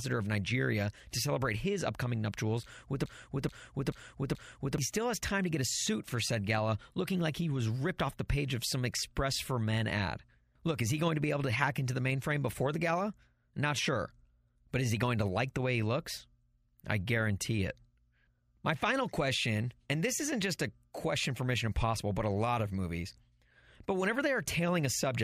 of Nigeria to celebrate his upcoming nuptials with the he still has time to get a suit for said gala, looking like he was ripped off the page of some Express for Men ad. Look, is he going to be able to hack into the mainframe before the gala? Not sure. But is he going to like the way he looks? I guarantee it. My final question, and this isn't just a question for Mission Impossible, but a lot of movies. But whenever they are tailing a subject,